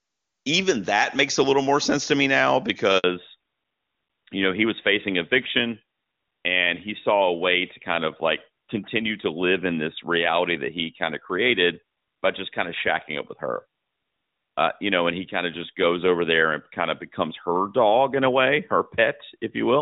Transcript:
even that makes a little more sense to me now because, you know, he was facing eviction and he saw a way to kind of like continue to live in this reality that he kind of created by just kind of shacking up with her uh, you know, and he kind of just goes over there and kind of becomes her dog in a way, her pet, if you will,